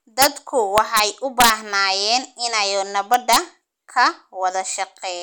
Dadku waxay u baahnaayeen inay nabadda ka wada